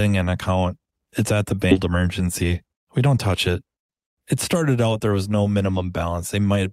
in account. It's at the bank. labeled emergency. We don't touch it. It started out there was no minimum balance. They might